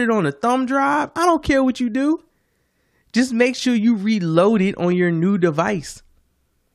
it on a thumb drive. I don't care what you do. Just make sure you reload it on your new device.